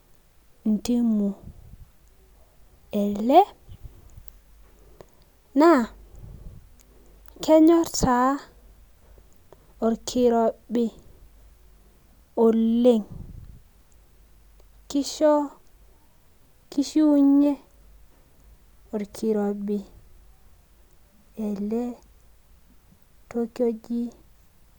intimu ele, naa kenyor taa orkirobi oleng. Kisho kishiunye orkirobi ele toki oji